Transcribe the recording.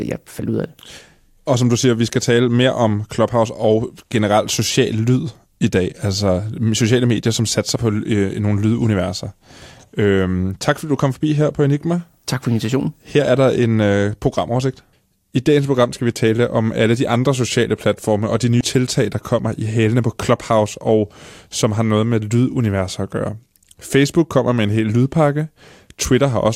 at jeg faldt ud af det. Og som du siger, vi skal tale mere om Clubhouse og generelt social lyd i dag. Altså sociale medier, som satser på øh, nogle lyduniverser. Øhm, tak fordi du kom forbi her på Enigma. Tak for invitationen. Her er der en øh, programoversigt. I dagens program skal vi tale om alle de andre sociale platforme og de nye tiltag, der kommer i hælene på Clubhouse og som har noget med lyduniverser at gøre. Facebook kommer med en hel lydpakke. Twitter har også